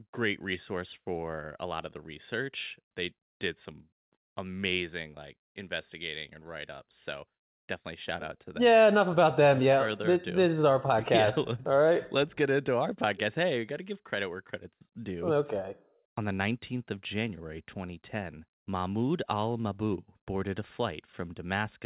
great resource for a lot of the research. They did some amazing like investigating and write ups. So definitely shout out to them. Yeah, enough about them. Yeah, Further Th- this is our podcast. yeah, all right, let's get into our podcast. Hey, we got to give credit where credit's due. Okay. On the 19th of January 2010, Mahmoud al Mabhouh boarded a flight from Damascus